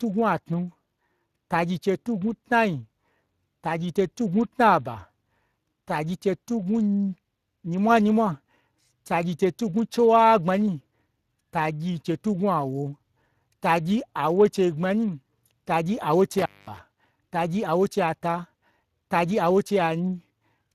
twu ngnwu atnu, tagyi n chei twu ngnwu tnaiu, tagyi n chei twu ngnwu tnaba, tagyi n chei twu ngnwu nyi mwa nyimwa, tagyi n chei twu ngnwu chiwagbmanyi, tagyi n chei twu ngnwu awo, tagyi awo chei gbmanyi, tagyi awo tagyi awo chei ata, tagyi awo chei anyi,